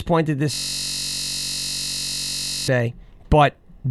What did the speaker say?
pointed this yesterday. But